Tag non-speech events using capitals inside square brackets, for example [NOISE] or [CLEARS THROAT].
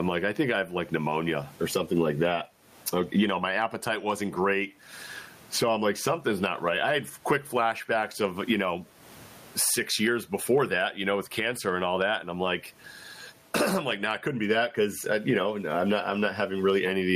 I'm like, I think I have like pneumonia or something like that. you know, my appetite wasn't great. So I'm like, something's not right. I had quick flashbacks of, you know, six years before that, you know, with cancer and all that. And I'm like, [CLEARS THROAT] I'm like, no, nah, it couldn't be that because uh, you know I'm not I'm not having really any of the